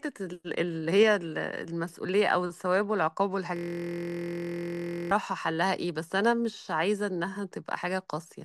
حتة ال- اللي هي ال- المسؤولية أو الثواب والعقاب والحاجات بصراحة حلها إيه بس أنا مش عايزة إنها تبقى حاجة قاسية